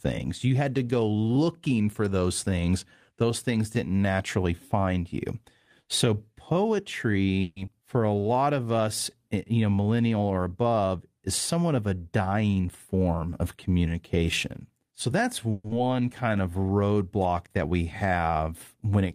things. You had to go looking for those things, those things didn't naturally find you. So, poetry for a lot of us, eh, you know, millennial or above, is somewhat of a dying form of communication. So that's one kind of roadblock that we have when it